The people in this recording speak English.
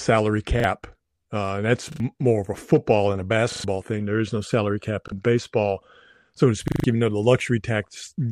salary cap. Uh, and that's more of a football and a basketball thing. There is no salary cap in baseball, so to speak, even though the luxury tax